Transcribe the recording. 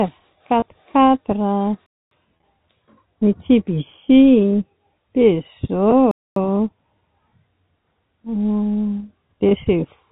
quat-quatre, mitsibushi, Peugeot, deux chevaux,